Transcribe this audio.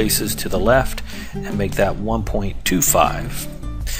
places to the left and make that 1.25.